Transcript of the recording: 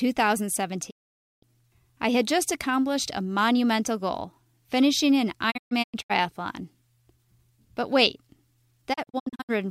2017. I had just accomplished a monumental goal, finishing an Ironman triathlon. But wait, that